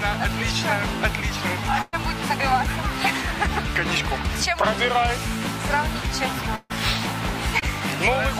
отлично, отлично. Чем будет нагреваться? Коньячком. Чем? Пробирает. Сравнить чем сможешь. Новый